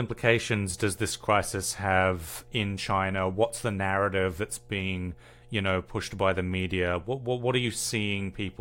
implications does this crisis have in China? What's the narrative that's being, you know, pushed by the media? What, what, what are you seeing people